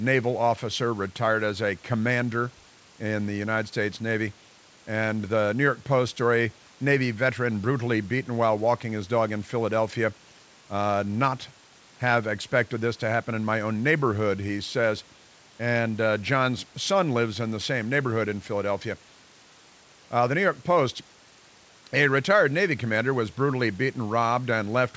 naval officer, retired as a commander in the United States Navy. And the New York Post story Navy veteran brutally beaten while walking his dog in Philadelphia. Uh, not have expected this to happen in my own neighborhood, he says. And uh, John's son lives in the same neighborhood in Philadelphia. Uh, the New York Post a retired Navy commander was brutally beaten, robbed, and left